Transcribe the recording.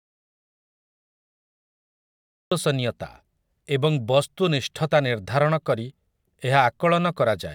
ବିଶ୍ୱସନୀୟତା ଏବଂ ବସ୍ତୁନିଷ୍ଠତା ନିର୍ଦ୍ଧାରଣ କରି ଏହା ଆକଳନ କରାଯାଏ ।